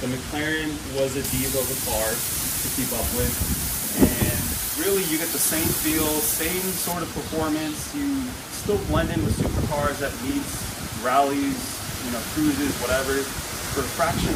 The McLaren was a diva of a car to keep up with. And really you get the same feel, same sort of performance. You still blend in with supercars at meets, rallies, you know, cruises, whatever, for a fraction